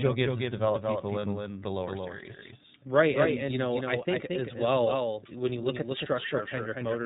know Joe Gibbs has developed people in the lower series. Right, and you know I think as well when you look at the structure of Hendrick